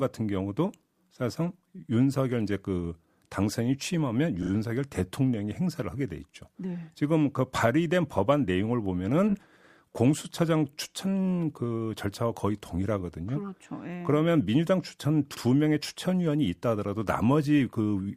같은 경우도 사실상 윤석열 이제 그 당선이 취임하면 윤석열 대통령이 행사를 하게 돼 있죠. 네. 지금 그 발의된 법안 내용을 보면은 공수처장 추천 그 절차와 거의 동일하거든요. 그렇죠. 예. 그러면 민주당 추천 두 명의 추천위원이 있다 하더라도 나머지 그